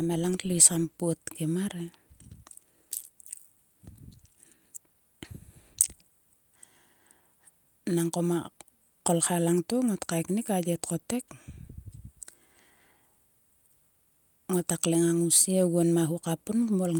mhelang tlo is kam kpot kim mar e. nangko ma kolha langto. ngot kaeknik. a ye tkottek. Ngota kleng a ngousie oguon ma ho ka pun kmolte